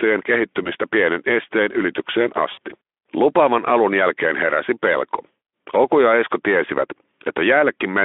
kehittymistä pienen esteen ylitykseen asti. Lupaavan alun jälkeen heräsi pelko. Oku ja Esko tiesivät, että jäällekin